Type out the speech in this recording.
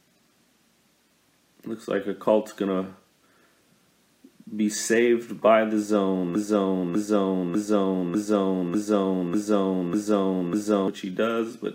Looks like Occult's gonna be saved by the zone. which he does, but